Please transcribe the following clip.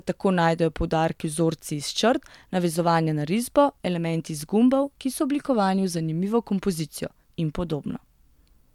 tako najdejo poudarki z vzorci iz črt, navezovanja na risbo, elementi iz gumbov, ki so oblikovani v zanimivo kompozicijo, in podobno.